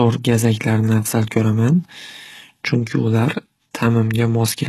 sho'r gazaklarni afzal ko'raman chunki ular ta'mimga mos